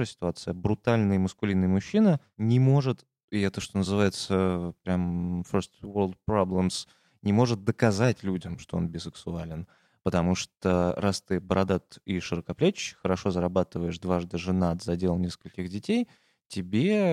ситуация. Брутальный мускулинный мужчина не может, и это что называется прям first world problems, не может доказать людям, что он бисексуален. Потому что раз ты бородат и широкоплеч, хорошо зарабатываешь, дважды женат, задел нескольких детей, тебе